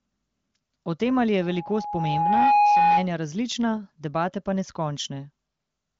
O tem, ali je velikost pomembna, so mnenja različna, debate pa neskončne.